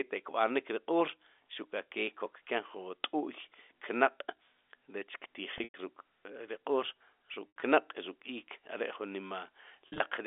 ataq kb'anik ri q'oor xuke kokken jun t'u'y ri knaq' rech ktijik ruk'ri q'oor ruk'knaq' i ruk'iik are'ju nima laq